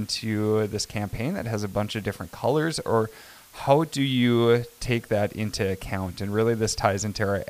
into this campaign that has a bunch of different colors, or how do you take that into account? And really, this ties into our